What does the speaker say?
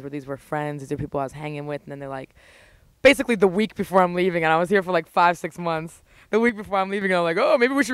where these were friends, these are people I was hanging with, and then they're like, basically the week before I'm leaving, and I was here for like five, six months. The week before I'm leaving, I'm like, oh, maybe we should